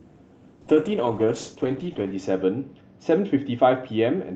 thirteen August twenty twenty seven seven fifty five P M and